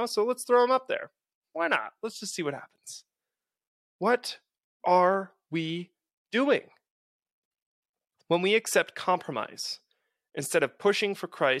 so let's throw them up there. Why not? Let's just see what happens. What are we doing? When we accept compromise instead of pushing for Christ